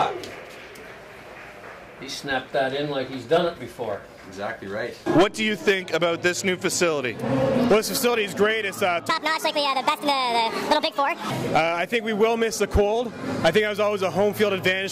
He snapped that in like he's done it before. Exactly right. What do you think about this new facility? Well, this facility is great. It's uh, top notch, likely uh, the best in the, the little big four. Uh, I think we will miss the cold. I think that was always a home field advantage